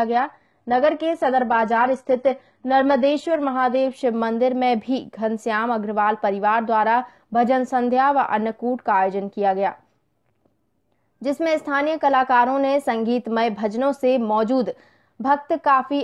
गया नगर के सदर बाजार स्थित नर्मदेश्वर महादेव शिव मंदिर में भी घनश्याम अग्रवाल परिवार द्वारा भजन संध्या व अन्नकूट का आयोजन किया गया जिसमें स्थानीय कलाकारों ने संगीतमय भजनों से मौजूद भक्त काफी